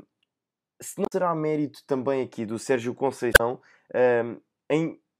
se não será mérito também aqui do Sérgio Conceição um, em